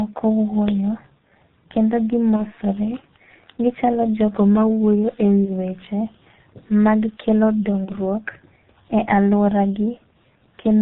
wuoyo kendo gimosore . Gichalo jogo ma wuoyo ewi weche mag kelo dongruok e aluora gi kendo